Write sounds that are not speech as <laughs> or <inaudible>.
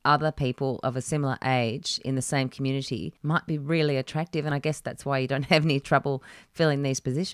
other people of a similar age in the same community might be really attractive and i guess that's why you don't <laughs> have any trouble filling these positions